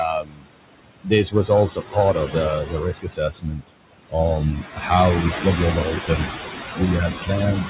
Um, this was also part of the the risk assessment on how we scheduled the whole thing. We had planned for